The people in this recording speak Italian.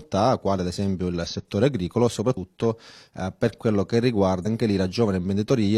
quale ad esempio il settore agricolo soprattutto per quello che riguarda anche lì la giovane imprenditorialità imprenditoria,